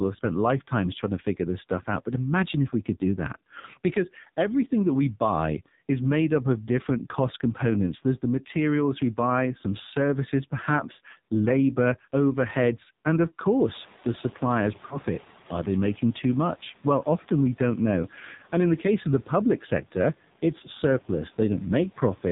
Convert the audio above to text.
have spent lifetimes trying to figure this stuff out, but imagine if we could do that. Because everything that we buy is made up of different cost components. There's the materials we buy, some services perhaps, labor, overheads, and of course, the supplier's profit. Are they making too much? Well, often we don't know. And in the case of the public sector, it's surplus. They don't make profit,